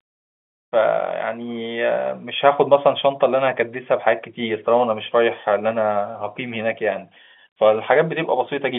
فيعني آه، مش هاخد مثلا شنطه اللي انا هكدسها بحاجات كتير طالما انا مش رايح اللي انا هقيم هناك يعني فالحاجات بتبقى بسيطه